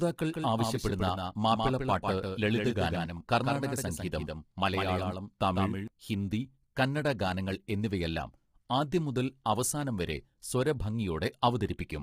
ശ്രോതാക്കൾ ആവശ്യപ്പെടുന്ന മാപ്പിളപ്പാട്ട് ലളിതഗാനം കർണാടക സംഗീതം മലയാളം തമിഴ് ഹിന്ദി കന്നഡ ഗാനങ്ങൾ എന്നിവയെല്ലാം ആദ്യം മുതൽ അവസാനം വരെ സ്വരഭംഗിയോടെ അവതരിപ്പിക്കും